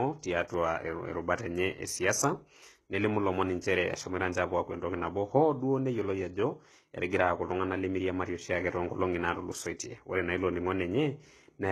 tiatua irubat enye esiasa, nelimu ilomon inchere eshomoito ninche aaku entoki nabo ,hoo duo neyioloi ajo etigira aaku iltung'anak lemeiriamari oshiake too nkolong'i naatulusoitie, ore naa ilo ning'o lenye